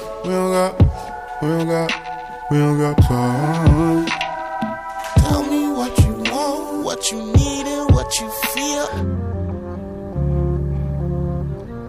We don't got, we don't got, we don't got time. Tell me what you want, what you need, and what you feel.